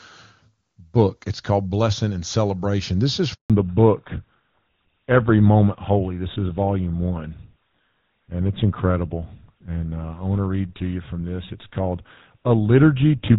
book. It's called Blessing and Celebration. This is from the book Every Moment Holy. This is volume one, and it's incredible. And uh, I want to read to you from this. It's called A Liturgy to